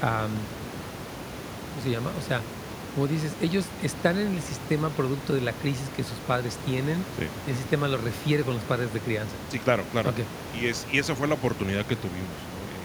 ¿cómo se llama? O sea, como dices, ellos están en el sistema producto de la crisis que sus padres tienen. Y el sistema lo refiere con los padres de crianza. Sí, claro, claro. Y, esa fue la oportunidad que tuvimos, ¿no? Eh,